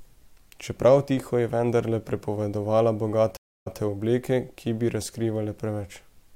Čeprav tiho, je vendarle prepovedovala bogate obleke, ki bi razkrivale preveč.